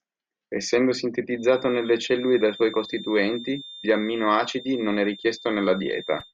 Essendo sintetizzato nelle cellule dai suoi costituenti, gli amminoacidi, non è richiesto nella dieta.